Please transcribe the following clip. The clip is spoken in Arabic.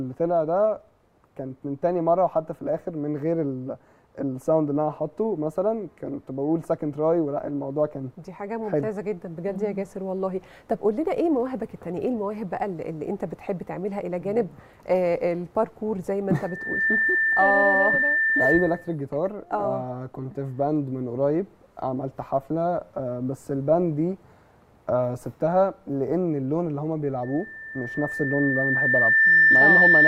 اللي طلع ده كانت من تاني مره وحتى في الاخر من غير الساوند اللي انا حاطه مثلا كنت بقول سكند تراي ولا الموضوع كان دي حاجه ممتازه حل. جدا بجد يا جاسر والله طب قول لنا ايه مواهبك الثانيه ايه المواهب بقى اللي, اللي انت بتحب تعملها الى جانب آه الباركور زي ما انت بتقول اه لعيب الكتريك آه. جيتار آه كنت في باند من قريب عملت حفله آه بس الباند دي آه سبتها لان اللون اللي هما بيلعبوه مش نفس اللون اللي انا بحب العبه مع ان آه. هما